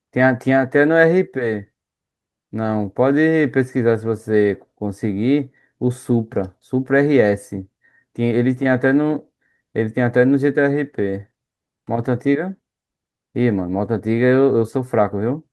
Tinha, tinha até no RP. Não, pode pesquisar se você conseguir o Supra, Supra RS. Tinha- ele tinha até no, ele tinha até no GTRP. Moto antiga? Ih, mano, moto antiga eu, eu sou fraco, viu?